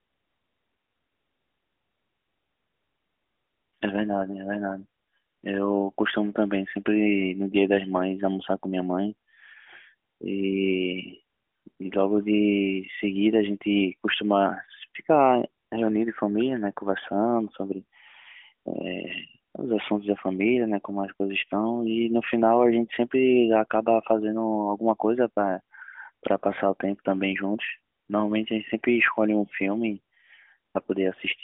É verdade, é verdade. Eu costumo também, sempre no Dia das Mães, almoçar com minha mãe. E, e logo de seguida a gente costuma ficar reunido em família, né? Conversando sobre eh, os assuntos da família, né? Como as coisas estão. E no final a gente sempre acaba fazendo alguma coisa, para para passar o tempo também juntos. Normalmente a gente sempre escolhe um filme para poder assistir.